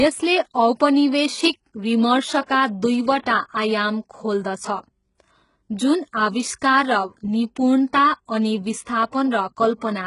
यसले औपनिवेशिक विमर्शका दुईवटा आयाम खोल्दछ, जुन आविष्कार र निपुणता अनि विस्थापन र कल्पनाको